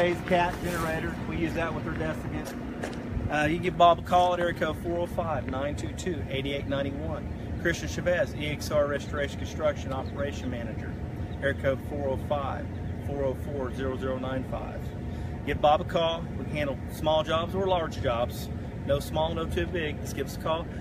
cat generator. We use that with our desiccant. Uh, you can give Bob a call at area code 405-922-8891. Christian Chavez, EXR Restoration Construction Operation Manager. Area code 405-404-0095. Give Bob a call. We handle small jobs or large jobs. No small, no too big. Just give us a call.